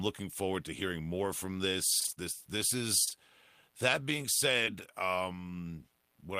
looking forward to hearing more from this. This this is. That being said, um, what